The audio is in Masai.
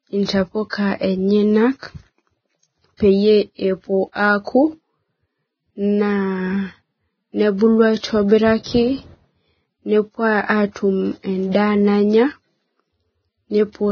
intapuka enyenak peepuo aaku peetum endaa nanya nepuo